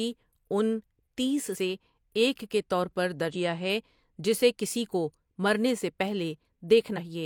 کی ان تیس سے ایک کے طور پر درج کیا ہے جسے کسی کو مرنے سے پہلے دیکھنا چاہیے۔